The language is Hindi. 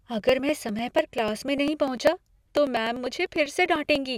अगर मैं समय पर क्लास में नहीं पहुँचा, तो मैम मुझे फिर से डांटेगी।